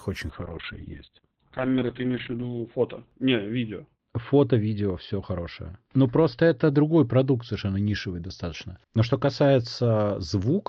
очень хорошие есть. Камеры ты имеешь в виду фото? Не, видео. Фото, видео, все хорошее. Ну, просто это другой продукт, совершенно нишевый достаточно. Но что касается звука,